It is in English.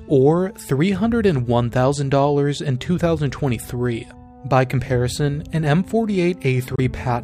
or $301,000 in 2023. By comparison, an M48A3 Patton